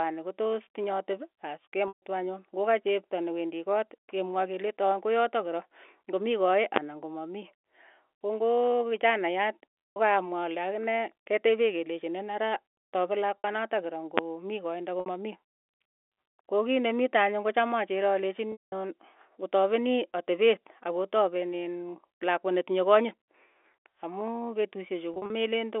ko toos tinye atep, aas, ke mutu anyun, ng'o ka chepto ne wendii koot ke mwae ke leen taeen kooyotok kiro, ngo mii koe anan ko mamii, ko ngoo kichanayaat, kamwaa ale akine ke tepee kelechinin ara tapeen lakwanotok kiro ngo mii koe nda ko mamii, ko kii nemito anyun ko cham achere alechini anyun otapenii atepeet ak otapen iin lakwa netinye konyit, amu petushechu ko meleen to